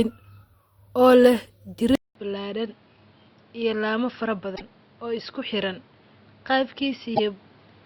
oo leeh jiriid bilaaran iyo lama farabadhan oo iskuxiran qaabkisa iyo